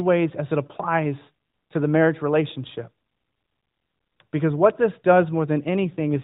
ways as it applies to the marriage relationship. Because what this does more than anything is